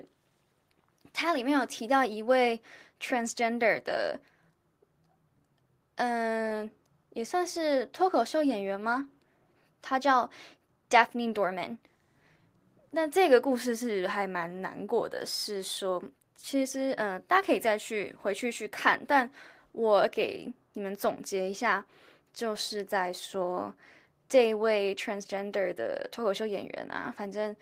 它里面有提到一位 transgender 的，嗯，也算是脱口秀演员吗？他叫 Daphne Dorman。那这个故事是还蛮难过的，是说。其实，嗯，大家可以再去回去去看，但我给你们总结一下，就是在说这一位 transgender 的脱口秀演员啊，反正